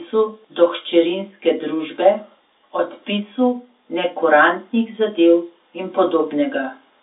do hčerinske družbe, odpisu nekurantnih zadev in podobnega.